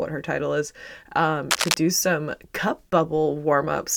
what her title is, um, to do some cup bubble warm ups